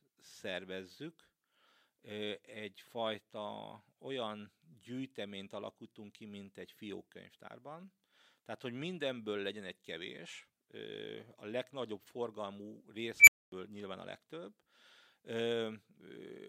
átszervezzük, egyfajta olyan gyűjteményt alakítunk ki, mint egy könyvtárban. Tehát, hogy mindenből legyen egy kevés, a legnagyobb forgalmú részlegből nyilván a legtöbb,